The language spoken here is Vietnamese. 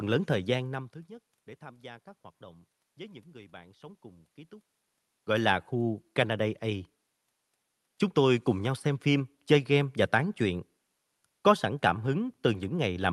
lớn thời gian năm thứ nhất để tham gia các hoạt động với những người bạn sống cùng ký túc, gọi là khu Canada A. Chúng tôi cùng nhau xem phim, chơi game và tán chuyện. Có sẵn cảm hứng từ những ngày làm